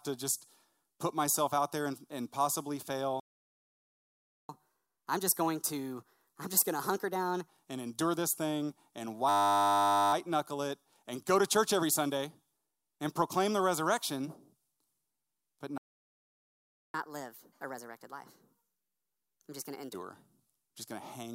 to just put myself out there and, and possibly fail. I'm just going to I'm just going to hunker down and endure this thing and white knuckle it and go to church every Sunday and proclaim the resurrection, but not live a resurrected life. I'm just going to endure. I'm just going to hang